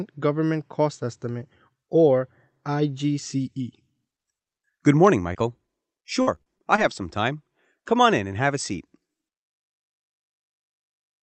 Government Cost Estimate, or IGCE. Good morning, Michael. Sure, I have some time. Come on in and have a seat.